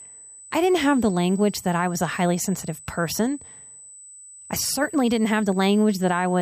I didn't have the language that I was a highly sensitive person. I certainly didn't have the language that I was